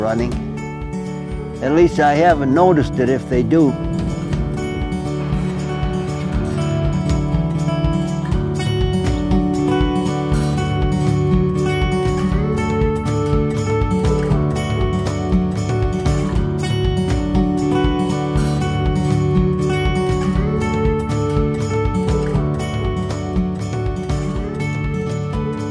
running. At least I haven't noticed it if they do.